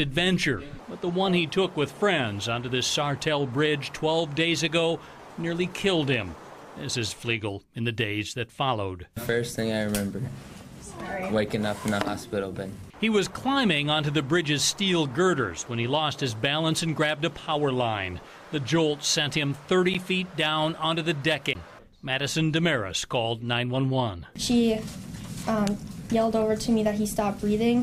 adventure, but the one he took with friends onto this Sartell Bridge 12 days ago nearly killed him. This is Flegel in the days that followed. First thing I remember, waking up in a hospital bed. He was climbing onto the bridge's steel girders when he lost his balance and grabbed a power line. The jolt sent him 30 feet down onto the decking. Madison Damaris called 911. She um, yelled over to me that he stopped breathing,